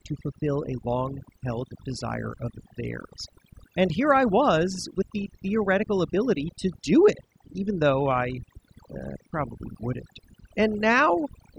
to fulfill a long held desire of theirs. And here I was with the theoretical ability to do it, even though I uh, probably wouldn't. And now,